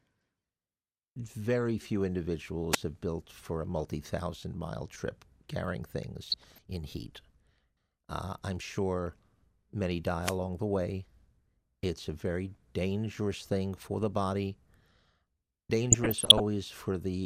Very few individuals have built for a multi thousand mile trip carrying things in heat. Uh, I'm sure many die along the way. It's a very dangerous thing for the body. Dangerous always for the